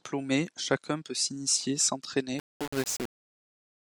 diplômés chacun peut s'initier s'entraîner progresser.